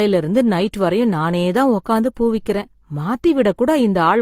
இருந்து நைட் வரையும் நானே தான் உக்காந்து பூவிக்கிறேன் மாத்தி விட கூட இந்த ஆள்